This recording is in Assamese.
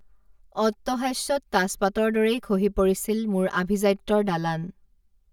অট্টহাস্যত তাচ পাতৰ দৰেই খহি পৰিছিল মোৰ আভিজাত্যৰ দালান